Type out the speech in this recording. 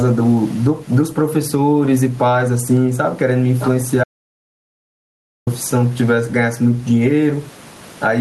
do, do- dos professores e pais, assim, sabe, querendo me influenciar profissão que tivesse, ganhasse muito dinheiro. Aí